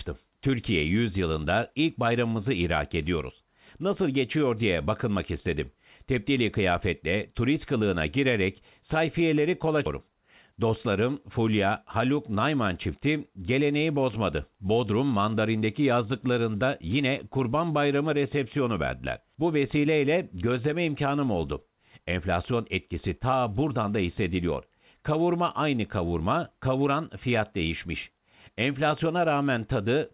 Türkiye Yüzyılında ilk bayramımızı irak ediyoruz. Nasıl geçiyor diye bakınmak istedim. Tepdili kıyafetle turist kılığına girerek sayfiyeleri kolaçan ediyorum. Dostlarım Fulya, Haluk Nayman çifti geleneği bozmadı. Bodrum Mandarin'deki yazdıklarında yine Kurban Bayramı resepsiyonu verdiler. Bu vesileyle gözleme imkanım oldu. Enflasyon etkisi ta buradan da hissediliyor. Kavurma aynı kavurma, kavuran fiyat değişmiş. Enflasyona rağmen tadı,